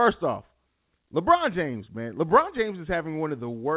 first off, LeBron James, man. LeBron James is having one of the worst